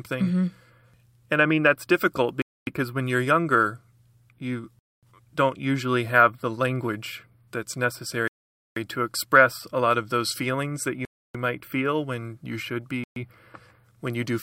something. Mm-hmm. And I mean, that's difficult because when you're younger, you don't usually have the language that's necessary to express a lot of those feelings that you might feel when you should be, when you do